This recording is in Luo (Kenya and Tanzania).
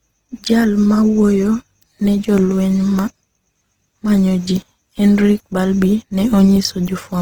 jal mawuoyo ne jolweny ma manyo ji, Enrique Balbi ne onyiso jofwambo